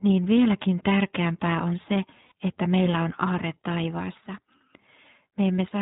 niin vieläkin tärkeämpää on se, että meillä on aarre taivaassa – me emme saa